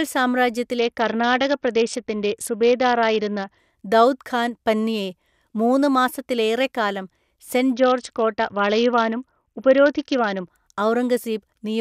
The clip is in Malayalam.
സാമ്രാജ്യത്തിലെ കർണാടകപ്രദേശത്തിൻ്റെ സുബേദാറായിരുന്ന ദൗദ് ഖാൻ പന്നിയെ, മൂന്ന് മാസത്തിലേറെക്കാലം സെൻറ്റ് ജോർജ്ജ് കോട്ട വളയുവാനും ഉപരോധിക്കുവാനും ഔറംഗസേബ്